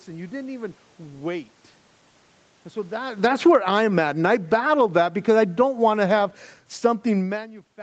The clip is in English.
listen. You didn't even wait. And so that, that's where I'm at. And I battle that because I don't want to have something manufactured